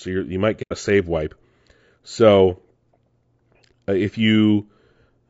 So you might get a save wipe. So uh, if you